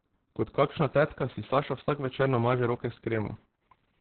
Kot kakšna tetka si Saša vsak večer namaže roke s kremo.